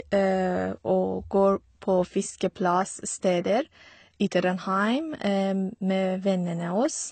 Og går på fiskeplass-steder i Trondheim med vennene oss.